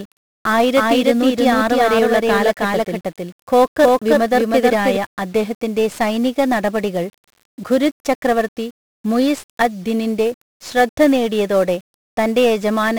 ആയിരത്തി ഇരുന്നൂറ്റിയാറ് വരെയുള്ള കാലഘട്ടത്തിൽ, ഖോഖർ വിമതർക്കെതിരായ അദ്ദേഹത്തിൻ്റെ സൈനിക നടപടികൾ, ഘുരിദ് ചക്രവർത്തി മുയിസ് അദ് ദിനിൻ്റെ ശ്രദ്ധ നേടിയതോടെ, തൻ്റെ യജമാനൻ